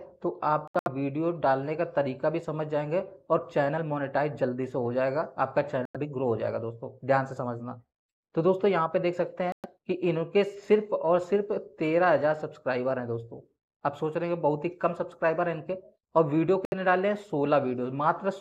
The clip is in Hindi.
तो आपका वीडियो डालने का तरीका भी समझ जाएंगे और चैनल मोनेटाइज जल्दी से हो जाएगा आपका चैनल भी ग्रो हो जाएगा दोस्तों ध्यान से समझना तो दोस्तों यहाँ पे देख सकते हैं कि इनके सिर्फ और सिर्फ तेरह हजार सब्सक्राइबर हैं दोस्तों आप सोच रहे हैं बहुत ही कम सब्सक्राइबर हैं इनके और वीडियो कितने डाले हैं सोलह वीडियो मात्र